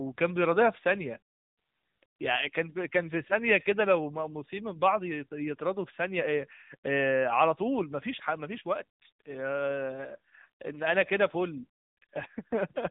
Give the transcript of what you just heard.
وكان بيراضيها في ثانيه يعني كان في- كان في ثانيه كده لو مقموسين من بعض يت- يتراضوا في ثانيه آه، آه، على طول مفيش ح- مفيش وقت آه، ان انا كده فل